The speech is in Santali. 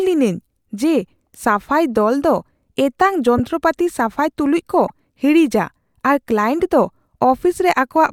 ᱞᱤᱱᱟᱹᱧ ᱡᱮ ᱥᱟᱯᱷᱟᱭ ᱫᱚᱞ ᱫᱚ ᱮᱛᱟᱝ ᱡᱚᱱᱛᱨᱚᱼᱯᱟᱹᱛᱤ ᱥᱟᱯᱷᱟᱭ ᱛᱩᱞᱩᱡ ᱠᱚ ᱦᱤᱲᱤᱡᱟ ᱟᱨ ᱠᱞᱟᱭᱮᱱᱴ ᱫᱚ ᱚᱯᱷᱤᱥ ᱨᱮ ᱟᱠᱚᱣᱟᱜ